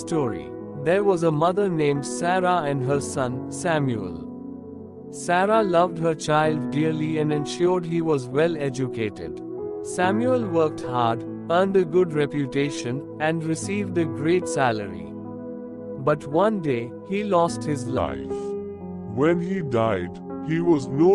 story. There was a mother named Sarah and her son, Samuel. Sarah loved her child dearly and ensured he was well educated. Samuel worked hard, earned a good reputation, and received a great salary. But one day, he lost his life. When he died, he was no